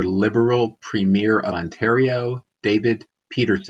Liberal Premier of Ontario David Peterson.